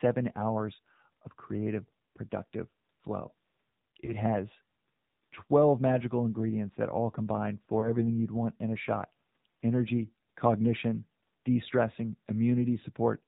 seven hours of creative, productive flow. It has 12 magical ingredients that all combine for everything you'd want in a shot energy, cognition, de stressing, immunity support,